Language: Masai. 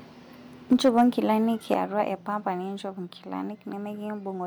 Nchopo nkilanik yaatua e pamba ninchop nkilanik nemikimbung'